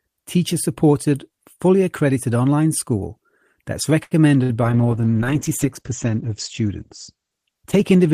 teacher supported, fully accredited online school that's recommended by more than 96% of students. Take